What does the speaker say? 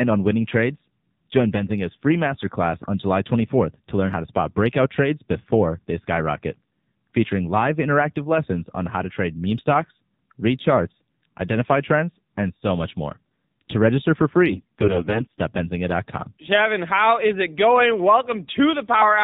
on winning trades? Join Benzinga's free masterclass on July 24th to learn how to spot breakout trades before they skyrocket. Featuring live interactive lessons on how to trade meme stocks, read charts, identify trends, and so much more. To register for free, go to events.benzinga.com. Shafin, how is it going? Welcome to the Power